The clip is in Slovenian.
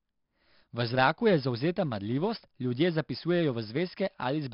V zraku je zavzeta marljivost, ljudje zapisujejo v zvezke ali